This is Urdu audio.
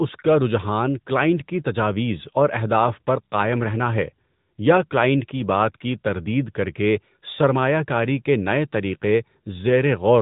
اس کا رجحان کلائنٹ کی تجاویز اور اہداف پر قائم رہنا ہے، یا کلائنٹ کی بات کی تردید کر کے سرمایہ کاری کے نئے طریقے زیر غور